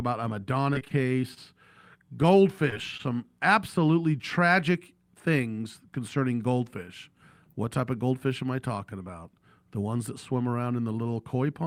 about a Madonna case, goldfish, some absolutely tragic things concerning goldfish. What type of goldfish am I talking about? The ones that swim around in the little koi